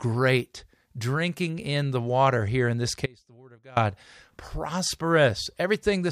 great, drinking in the water here, in this case, God, prosperous. Everything this